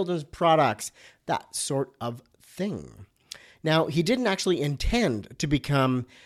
children's products, that sort of thing. Now, he didn't actually intend to become